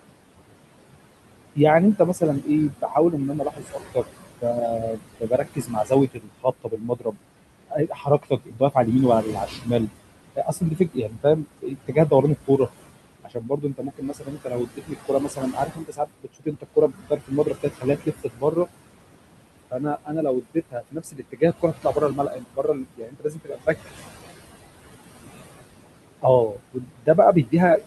يعني انت مثلا ايه بحاول ان انا الاحظ اكتر ب- ب- بركز مع زاوية الخبطة بالمضرب آه، حركتك انت واقف على اليمين ولا على الشمال آه، اصلا دي فكرة يعني فاهم في اتجاه دوران الكورة عشان برضو انت ممكن مثلا انت لو اديتني الكرة مثلا عارف انت ساعات بتشوت انت الكرة بطرف المضرب كده تخليها تلف بره فانا انا لو اديتها في نفس الاتجاه الكرة هتطلع بره الملعب بره ال- يعني انت لازم تبقى مركز اه وده بقى بيديها ده